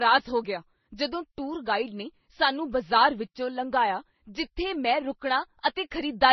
ਨਾਰਾਜ਼ ਹੋ ਗਿਆ ਜਦੋਂ ਟੂਰ ਗਾਈਡ ਨੇ ਸਾਨੂੰ ਬਾਜ਼ਾਰ ਵਿੱਚੋਂ ਲੰਘਾਇਆ ਜਿੱਥੇ ਮੈਂ ਰੁਕਣਾ ਅਤੇ ਖ਼ਰੀਦਦਾਰੀ